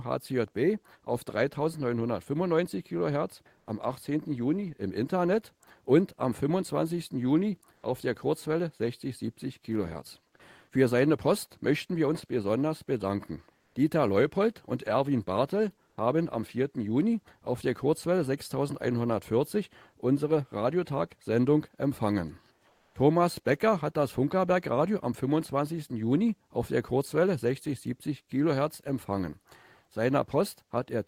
HCJB auf 3995 kHz, am 18. Juni im Internet und am 25. Juni auf der Kurzwelle 6070 kHz. Für seine Post möchten wir uns besonders bedanken. Dieter Leupold und Erwin Bartel haben am 4. Juni auf der Kurzwelle 6140 unsere Radiotag-Sendung empfangen. Thomas Becker hat das Funkerberg-Radio am 25. Juni auf der Kurzwelle 60-70 kHz empfangen. Seiner Post hat er